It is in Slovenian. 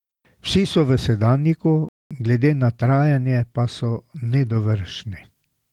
Vsi so v sedanjiku, glede na trajanje pa so nedovršni.